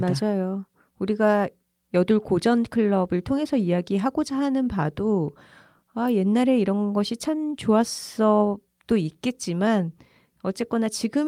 맞아요. 우리가 여둘 고전 클럽을 통해서 이야기하고자 하는 바도 아, 옛날에 이런 것이 참 좋았어도 있겠지만 어쨌거나 지금의